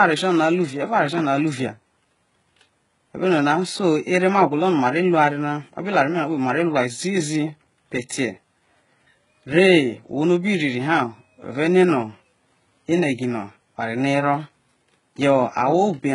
to ona olu via wu be rue so ere ma gwo̱lo̱ no ma re luo eware na ma bi lu eware mi na mare lue ziezi re ohwo oro obi ri ri na rue̱ rie̱ ri no ene̱ gino̱ eware na ero. Yo ahwo obe